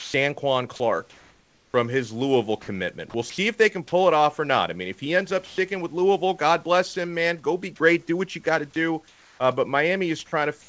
Stanquan Clark from his Louisville commitment. We'll see if they can pull it off or not. I mean, if he ends up sticking with Louisville, God bless him, man. Go be great. Do what you got to do. Uh, but Miami is trying to